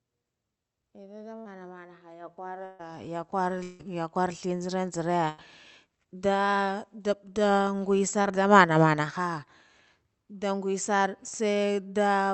eh dadda mana mana ha yakware yakwor yakwor thi nzeren nzere dah nda ngusar nda mana manaha nda ngwesar thi da